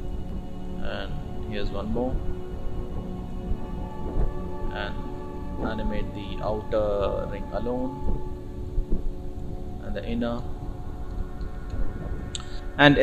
and here's one more and animate the outer ring alone and the inner and